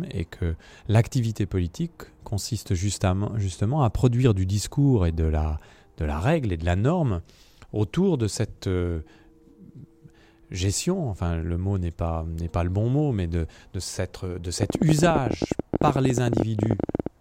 et que l'activité politique consiste justement à produire du discours et de la de la règle et de la norme autour de cette euh, gestion, enfin le mot n'est pas, n'est pas le bon mot, mais de, de, de cet usage par les individus